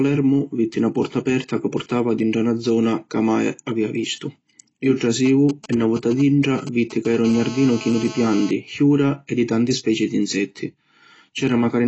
Palermu, vitti na porta aperta ca purtava dintra na zona ca mai avìa vistu. Iu trasivu e na vota dintra vitti ca era un jardinu chinu di pianti, ciura e di tanti speci di insetti. C’era macari